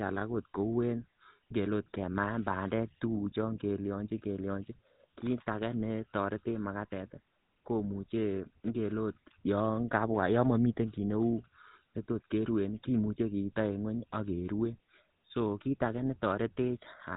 alak okot kouu en ngelee ot kemaen bandek tuguchon kelyochin kelyochin kit age ne toretech makatet komuche ngelee ot yon kabwa yon momiten kii ne uu netot keruen ii kimuche kiito en kweny ak keruen. So kit age ne toretech